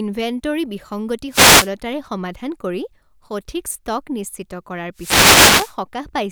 inventory বিসংগতি সফলতাৰে সমাধান কৰি, সঠিক ষ্টক নিশ্চিত কৰাৰ পিছত মই সকাহ